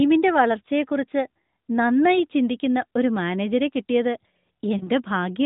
ടീമിന്‍റെ വളർച്ചയെക്കുറിച്ച് നന്നായി ചിന്തിക്കുന്ന ഒരു മാനേജരെ കിട്ടിയത് എന്‍റെ ഭാഗ്യാ.